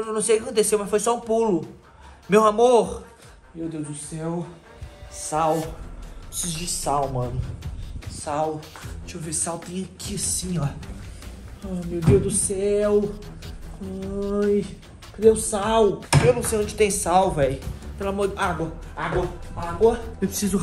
não sei o que aconteceu, mas foi só um pulo. Meu amor. Meu Deus do céu. Sal. Preciso de sal, mano. Sal. Deixa eu ver, sal tem aqui assim, ó. Oh, meu Deus do céu. Ai. Cadê o sal? Eu não sei onde tem sal, velho. Pelo amor de... Água, água, água. Eu preciso